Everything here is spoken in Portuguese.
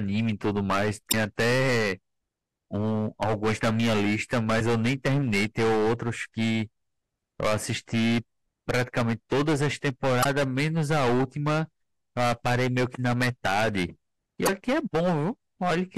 anime e tudo mais. Tem até um, alguns na minha lista, mas eu nem terminei. Tem outros que eu assisti praticamente todas as temporadas, menos a última. Eu parei meio que na metade. E olha que é bom, viu? Olha que